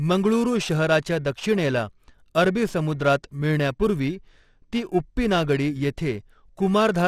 मंगळुरू शहराच्या दक्षिणेला अरबी समुद्रात मिळण्यापूर्वी ती उप्पिनागडी येथे कुमारधारा